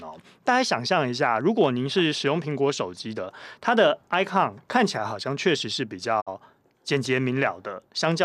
哦，大家想象一下，如果您是使用苹果手机的，它的 icon 看起来好像确实是比较简洁明了的，相